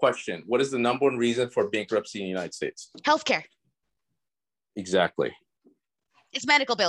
Question. What is the number one reason for bankruptcy in the United States? Healthcare. Exactly. It's medical